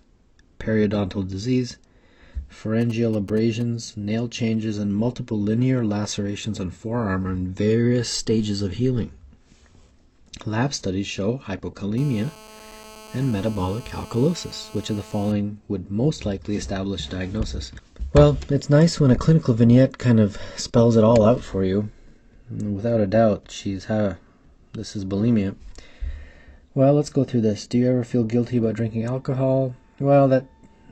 periodontal disease, pharyngeal abrasions, nail changes, and multiple linear lacerations on forearm are in various stages of healing. Lab studies show hypokalemia, and metabolic alkalosis, which of the following would most likely establish diagnosis? Well, it's nice when a clinical vignette kind of spells it all out for you. Without a doubt, she's ha this is bulimia. Well, let's go through this. Do you ever feel guilty about drinking alcohol? Well, that